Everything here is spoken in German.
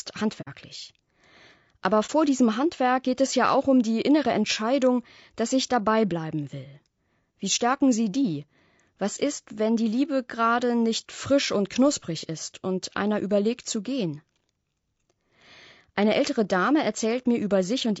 handwerklich. Aber vor diesem Handwerk geht es ja auch um die innere Entscheidung, dass ich dabei bleiben will. Wie stärken Sie die? Was ist, wenn die Liebe gerade nicht frisch und knusprig ist und einer überlegt zu gehen? Eine ältere Dame erzählt mir über sich und